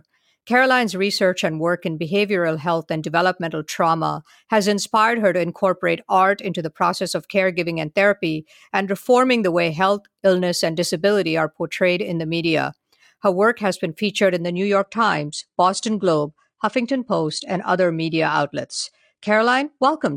Caroline's research and work in behavioral health and developmental trauma has inspired her to incorporate art into the process of caregiving and therapy and reforming the way health, illness, and disability are portrayed in the media. Her work has been featured in the New York Times, Boston Globe, Huffington Post, and other media outlets. Caroline, welcome